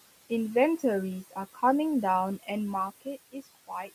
inventories are coming down and market is quite